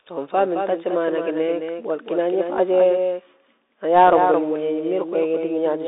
to shima min tacci maa nakine nol kina mi faashe na yaarum bwi me nyi mer kweke di nyi